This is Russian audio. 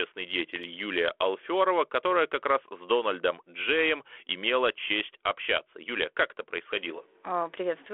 общественный деятель Юлия Алферова, которая как раз раз с Дональдом Джеем имела честь общаться. Юлия, как это происходило? А, приветствую.